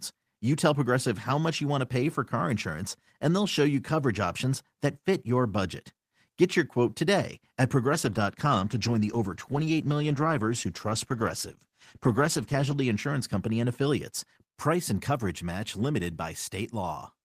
You tell Progressive how much you want to pay for car insurance, and they'll show you coverage options that fit your budget. Get your quote today at progressive.com to join the over 28 million drivers who trust Progressive. Progressive Casualty Insurance Company and Affiliates. Price and coverage match limited by state law.